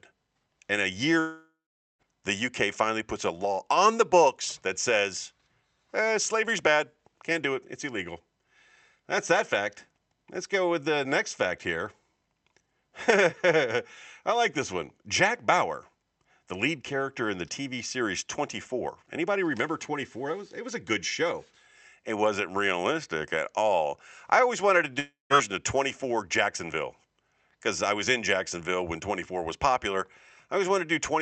And a year the UK finally puts a law on the books that says eh, slavery's bad, can't do it, it's illegal. That's that fact. Let's go with the next fact here. I like this one. Jack Bauer, the lead character in the TV series 24. Anybody remember 24? It was it was a good show. It wasn't realistic at all. I always wanted to do version of 24 Jacksonville because I was in Jacksonville when 24 was popular I always wanted to do